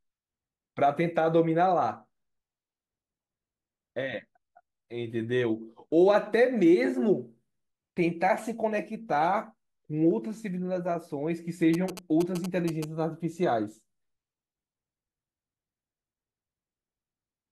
Para tentar dominar lá. É, entendeu? Ou até mesmo tentar se conectar com outras civilizações que sejam outras inteligências artificiais.